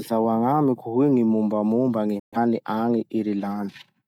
Lazao agnamiko hoe gny mombamomba gny hany agny Irlandy?